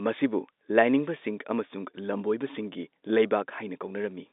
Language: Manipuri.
ꯃꯁꯤꯕꯨ ꯂꯥꯏꯅꯤꯡꯕꯁꯤꯡ ꯑꯃꯁꯨꯡ ꯂꯝꯕꯣꯏꯕꯁꯤꯡꯒꯤ ꯂꯩꯕꯥꯛ ꯍꯥꯏꯅ ꯀꯧꯅꯔꯝꯃꯤ꯫